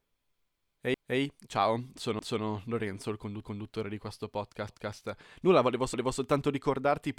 Ehi, ciao, sono Lorenzo, il conduttore di questo podcast. Nulla, volevo soltanto ricordarti